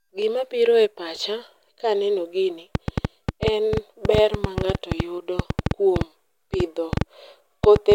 Gimabiro e pacha kaneno gini en ber ma ng'ato yudo kuom pidho kothe